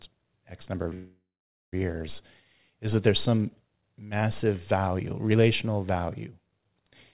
X number of years is that there's some massive value, relational value